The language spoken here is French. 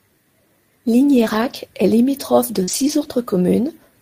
Ligneyrac est limitrophe de six autres communes,